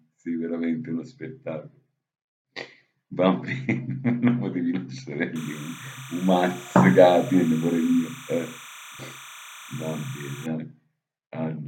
sei veramente uno spettacolo. Va Bambino, non potevi lasciare lì un, un mazzacati, cuore mio. Eh. Va bene, dai.